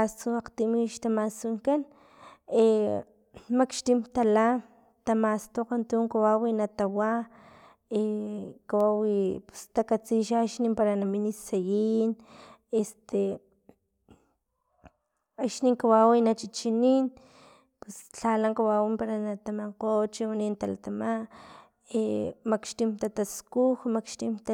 tamasu akgtin xtamasut kan maxtum tala tamastokg tu kawawi tu tawa kawawi pus takatsi xa axni para na min sayin axni kawawi na chichininpus lhala kawaw para na taminkgo pero chiwani na talatama e maxtin tataskuj maxtim